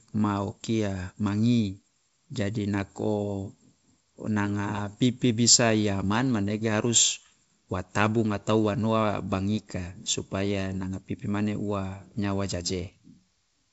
ma o kia ma ngi, jadi nako nanga pipi bisa i aman, manege harus wa tabung atau wa noa bank ika supaya na pipi mane ua nyawa jaje.